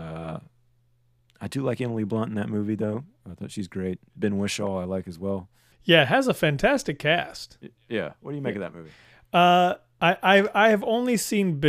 Uh, I do like Emily Blunt in that movie, though. I thought she's great. Ben Whishaw, I like as well. Yeah, it has a fantastic cast. Yeah. What do you make yeah. of that movie? Uh, I, I I have only seen